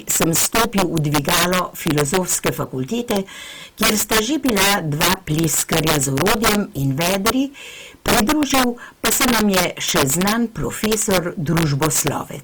sem stopil v dvigalo Filozofske fakultete, kjer sta že bila dva pleskarja z orodjem in vedri, pridružil pa se nam je še znan profesor družboslovec.